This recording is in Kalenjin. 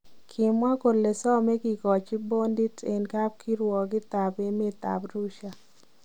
Kimwaa kole somee kigochi bondit en kapkirowogitab emet ab Rusia.